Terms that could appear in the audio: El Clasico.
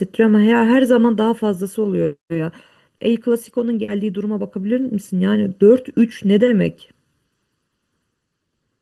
hissettiriyor ama ya her zaman daha fazlası oluyor ya. El Clasico'nun geldiği duruma bakabilir misin? Yani dört üç ne demek?